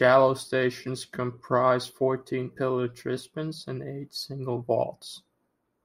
shallow stations comprise fourteen pillar-trispans and eight single vaults.